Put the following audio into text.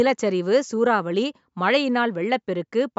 நிலச்சரிவு, சூறாவளி, மழையினால் வெள்ளப் பெருக்கு,